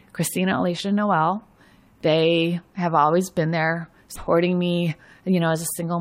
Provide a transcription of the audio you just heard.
Christina, Alicia, and Noelle. They have always been there supporting me, you know, as a single